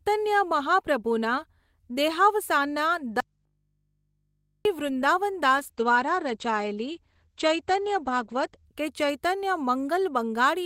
ચૈતન્ય મહાપ્રભુના દેહાવસાનના વૃન્દાવનદાસ દ્વારા રચાયેલી ચૈતન્ય ભાગવત કે ચૈતન્ય મંગલ બંગાળીની